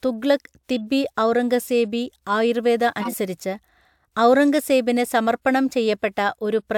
തുഗ്ലക്ക് തിബ്ബിഔറംഗസേബി ആയൂർവേദ അനുസരിച്ച് ഔറംഗസേബിന് സമർപ്പണം ചെയ്യപ്പെട്ട ഒരു